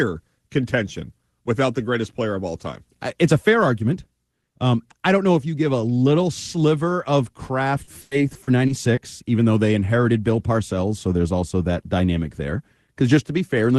contention without the greatest player of all time. It's a fair argument. Um, I don't know if you give a little sliver of Kraft faith for 96, even though they inherited Bill Parcells, so there's also that dynamic there. Because just to be fair, in the